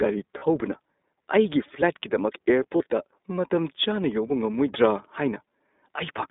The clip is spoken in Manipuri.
ꯒꯥꯔꯤ ꯊꯧꯕꯅ ꯑꯩꯒꯤ ꯐ꯭ꯂꯥꯏꯠꯀꯤꯗꯃꯛ ꯑꯦꯔꯄꯣꯔꯠꯇ ꯃꯇꯝ ꯆꯥꯅ ꯌꯧꯕ ꯉꯝꯃꯣꯏꯗ꯭ꯔꯥ ꯍꯥꯏꯅ ꯑꯩ